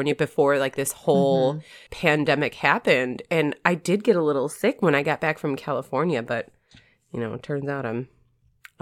before like this whole mm-hmm. pandemic happened. And I did get a little sick when I got back from California, but you know, it turns out I'm